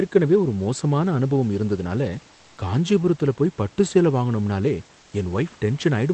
ஏற்கனவே ஒரு மோசமான அனுபவம் இருந்ததுனால காஞ்சிபுரத்துல போயி பட்டு சேலை வாங்கணும்னாலே என் வைஃப் டென்ஷன்